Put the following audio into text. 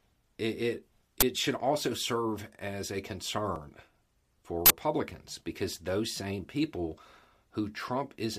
it, it it should also serve as a concern for Republicans because those same people who Trump is